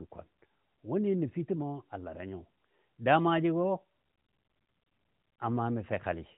suwa kwan wunɨ nəfitəmɔ a lada nyo daa maajigɔ a maa mi fekali,